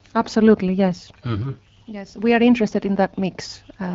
Absolutely. Yes. Mm-hmm. Yes, we are interested in that mix. Uh,